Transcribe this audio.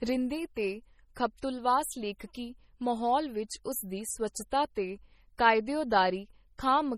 ਰਿੰਦੀ ਤੇ ਖਬਤੁਲਵਾਸ ਲੇਖਕੀ ਮਾਹੌਲ ਵਿਚ ਉਸ ਦੀ ਸਵੱਛਤਾ ਤੇ ਕਾਇਦਿਓਦਾਰੀ ਖਾਹ-ਮਖਾਹ